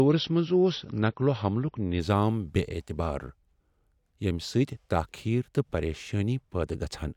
منٛز اوس نقل و حملک نظام بے٘ اعتبار ، ییٚمہٕ سۭتۍ تاخیر تہٕ پریشٲنی پٲدٕ گژھان